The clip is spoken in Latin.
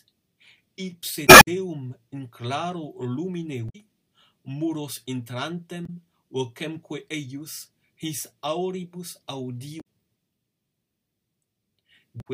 ipse deum in claro lumine muros intrantem vocemque eius his auribus audivi.